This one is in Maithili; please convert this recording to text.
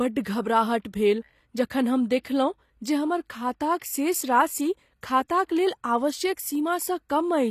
बड्ड घबराहट भेल जखन हम देखलहुँ जे हमर खाताक शेष राशि खाताक लेल आवश्यक सीमासँ कम